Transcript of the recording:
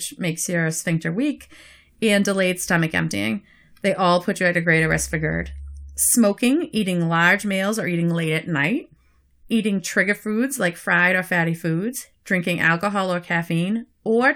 makes your sphincter weak, and delayed stomach emptying. They all put you at a greater risk for GERD. Smoking, eating large meals or eating late at night, eating trigger foods like fried or fatty foods, drinking alcohol or caffeine, or